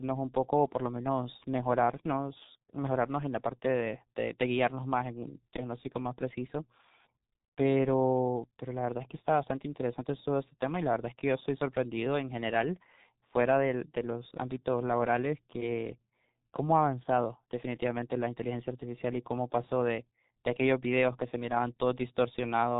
un poco o por lo menos mejorarnos, mejorarnos en la parte de, de- de guiarnos más en un diagnóstico más preciso. Pero, pero la verdad es que está bastante interesante todo este tema y la verdad es que yo estoy sorprendido en general, fuera del- de, los ámbitos laborales, que cómo ha avanzado definitivamente la inteligencia artificial y cómo pasó de, de aquellos videos que se miraban todos distorsionados